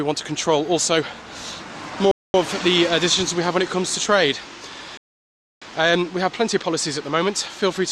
want to control also more of the uh, decisions we have when it comes to trade. Um, we have plenty of policies at the moment. Feel free to